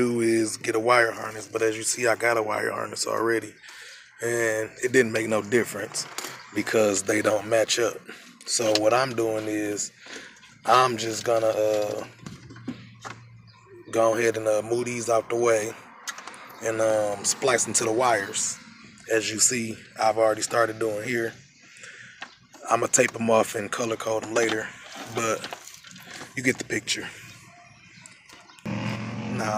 do is get a wire harness, but as you see, I got a wire harness already. And it didn't make no difference because they don't match up. So what I'm doing is I'm just gonna uh, go ahead and uh, move these out the way and um, splice into the wires. As you see, I've already started doing here. I'm gonna tape them off and color code them later, but you get the picture. Now,